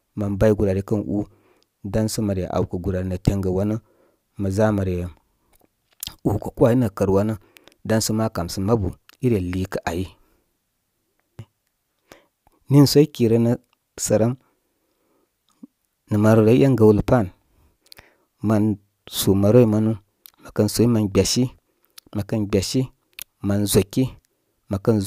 Mən bay gur ari kən ú sə mə re ə́wkəꞌ gur ari ŋə tengə wamə, mə ʒa mə re ukə koo áy nə́ nə teŋgə wanə. Dan sə ma kam sə ma kamsə mabi í re lììkə̀ áy. Nììsə í kìnənə sərəm nə maroroi e’n gəwlə pán. Mən sù maroroi manu məkə súy mər gbyasí, mə kən gbyasí, mən ʒokī, mə kən